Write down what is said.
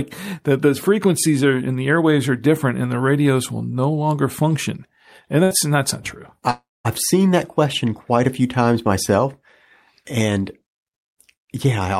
like the, those frequencies are in the airwaves are different, and the radios will no longer function. And that's and that's not true. I've seen that question quite a few times myself, and yeah, I